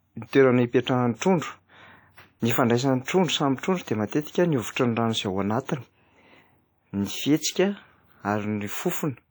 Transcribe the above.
toerana ipetran'ny trondro. Ny ifandraisan'ny trondro samy trondro dia matetika ny hovitry ny rano zay ao anatiny ny fihetsika ary ny fofona